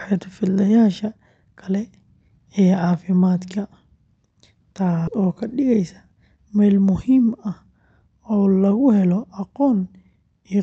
xirfadlayaasha kale ee caafimaadka, taas oo ka dhigaysa meel muhiim ah oo lagu helo aqoon iyo